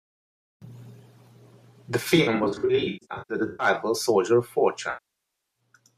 The film was released under the title "Soldier of Fortune".